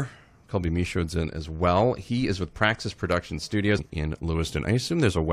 Colby Michaud's in as well. He is with Praxis Production Studios. in Lewiston. I assume there's a